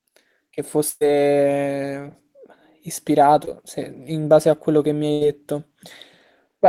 che fosse ispirato, se- in base a quello che mi hai detto. Beh,